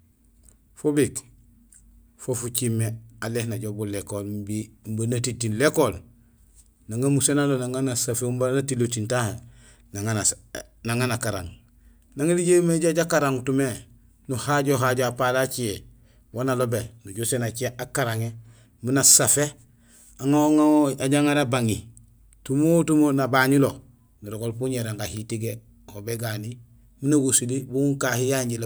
Fubik, fo fucimé alé miin ajoow bon lékool imbi bo natintiiŋ lékool nang amusé naloob naŋa nasaféhul imba natinlotiiŋ tahé naŋa nakarang. Nang éli jamimé jakaraŋut mé, nuhajo hajo apali acé waan alobé nujoow uséén acé akaraŋi miin asafé aja aŋaar abaŋi; tumo tumo nabañulo nurogool po uñéroom gahiit gé, ho bégani miin awosuli bugool kahi yayé jilobé